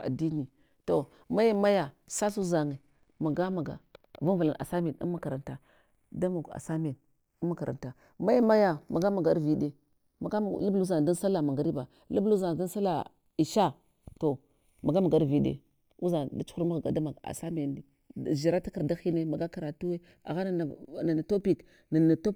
adini to maya maya sasa udzanye maga maga, vanvulal assignment an makaranta damog assisment an makaranta maya, maya maga maga arviɗe, maga mag lalbluvdzan da sallah magariba, lablu dzan dan sallah isha, to maga maga arviɗe udzan da chuhur mahga damag assignment da dzara takardahine maga karatuwe, agha nana, nana topic nana topic